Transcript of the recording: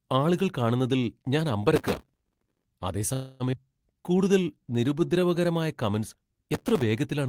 ആളുകൾ കാണുന്നതിൽ ഞാൻ അമ്പരക്കാ. അതേസമയം കൂടുതൽ നിരുപദ്രവകരമായ കമന്റ്സ് എത്ര വേഗത്തിലാണ്